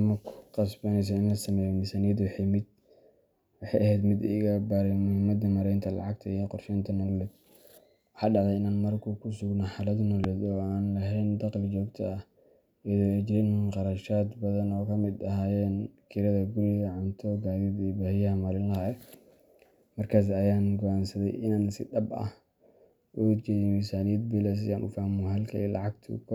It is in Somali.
aan ku qasbanaaday in aan sameeyo miisaaniyad waxay ahayd mid iga baray muhiimadda maaraynta lacagta iyo qorsheynta nololeed. Waxa dhacday in aan mar ku sugnaa xaalad nololeed oo aanan lahayn dakhli joogto ah, iyadoo ay jireen kharashaad badan oo ay ka mid ahaayeen kirada guriga, cunto, gaadiid, iyo baahiyaha maalinlaha ah. Markaas ayaan go’aansaday in aan si dhab ah u dejiyo miisaaniyad bille ah si aan u fahmo halka ay lacagtu ka